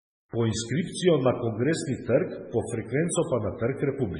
Po inskripcijo na Kongresni trg, po frekvenco pa na Trg republike.